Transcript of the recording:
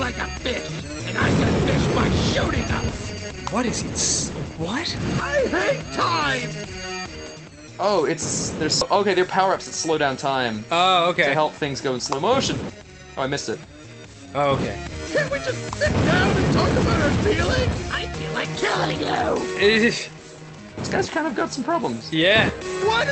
like a bitch, and I can fish by shooting up. What is it? What? I hate time. Oh, it's they're slow Okay, they're power ups that slow down time. Oh, okay. To help things go in slow motion. Oh, I missed it. Oh, okay. Can't we just sit down and talk about our feelings? I by killing you! this guy's kind of got some problems. Yeah. Why